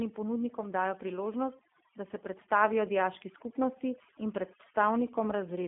ponudnikom dajo priložnost, da se predstavijo dijaški skupnosti in predstavnikom razredov.